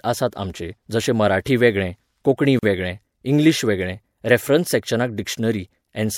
आसात आमचे, जशें मराठी वेगळें, कोंकणी वेगळें, इंग्लीश वेगळें, रेफरन्स सॅक्शनाक डिक्शनरी,